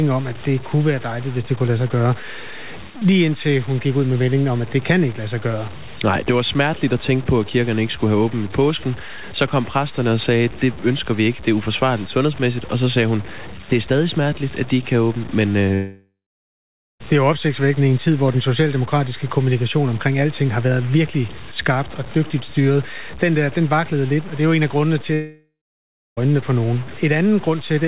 om, at det kunne være dejligt, hvis det kunne lade sig gøre. Lige indtil hun gik ud med meldingen om, at det kan ikke lade sig gøre. Nej, det var smerteligt at tænke på, at kirkerne ikke skulle have åben i påsken. Så kom præsterne og sagde, det ønsker vi ikke, det er uforsvarligt sundhedsmæssigt. Og så sagde hun, det er stadig smerteligt, at de ikke kan åbne, men øh, Det er jo opsigtsvækkende i en tid, hvor den socialdemokratiske kommunikation omkring alting har været virkelig skarpt og dygtigt styret. Den der, den vaklede lidt, og det er jo en af grundene til, øjnene på nogen. Et andet grund til det